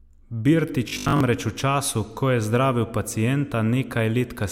Birtič namreč v času, ko je zdravil pacienta nekaj let